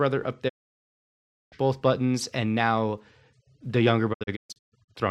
brother up both buttons and now the younger brother gets thrown